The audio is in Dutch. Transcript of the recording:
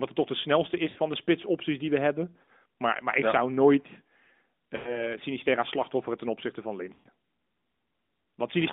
Omdat het toch de snelste is van de spitsopties die we hebben. Maar, maar ik zou nooit Sinisterra slachtofferen ten opzichte van Linse. Want Sinisterra